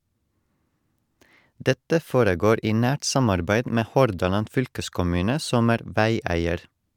Dette foregår i nært samarbeid med Hordaland Fylkeskommune som er vegeier.